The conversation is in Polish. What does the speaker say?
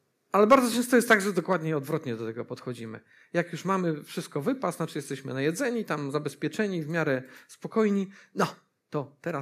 Ale bardzo często jest tak, że dokładnie odwrotnie do tego podchodzimy. Jak już mamy wszystko wypas, znaczy jesteśmy najedzeni, tam zabezpieczeni, w miarę spokojni, no to teraz